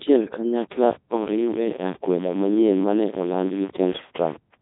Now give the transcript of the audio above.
auchiel kanyakla oriw e akwede manyien ma ne oland gi tend Trump.